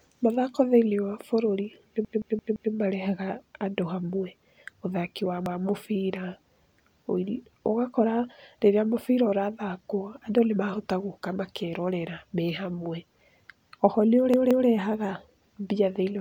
Mathako thĩini wa bũrũri nĩ marehaga andũ hamwe. Ũthaki wa mũbira, ũgakora rĩrĩa mũbira ũrathakwo, andũ nĩ mahotaga gũka makerorera me hamwe. Oho nĩ ũrehaga mbia thĩini